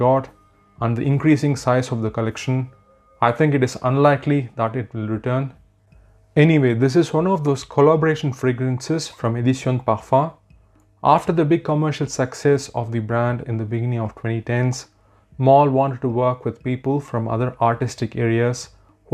got and the increasing size of the collection, I think it is unlikely that it will return. Anyway, this is one of those collaboration fragrances from Edition Parfum. After the big commercial success of the brand in the beginning of 2010s, Malle wanted to work with people from other artistic areas who